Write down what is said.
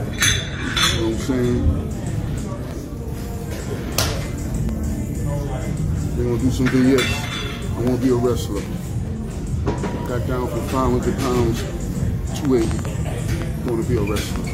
You know what I'm saying? We're gonna do some vignettes. I wanna be a wrestler. Got down for 500 pounds you ain't going to be a wrestler.